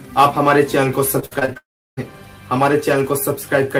आप हमारे चैनल को सब्सक्राइब कर हैं हमारे चैनल को सब्सक्राइब